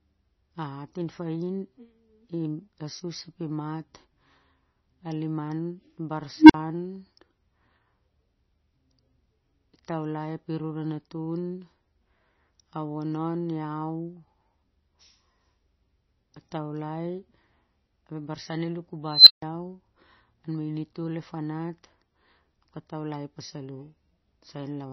A atin fain i asus a pi mat a liman barsan i tawlai ap i ru ra na tin a wonon iau a tawlai barsan i lew kabas iaw main i tol ep fanat ap a tawlai pas salo sai ahn